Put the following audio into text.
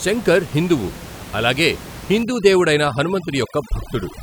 శంకర్ హిందువు, అలాగే హిందూ దేవుడైన హనుమంతుడి యొక్క భక్తుడు.